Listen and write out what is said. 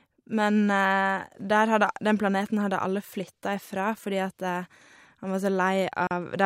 Men der hadde den planeten hadde alle flytta ifra fordi at han var så lei av De